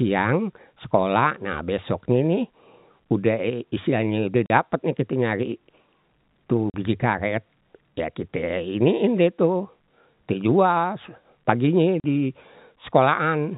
siang, sekolah nah besoknya nih, udah istilahnye udah dapat nih kite nyari tu biji karet. Ya kita iniin deh tuh kite jual. Paginya di sekolahan.